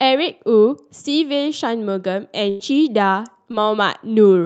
Eric Khoo Se Ve Shanmugam and Che Dah Mohamed Noor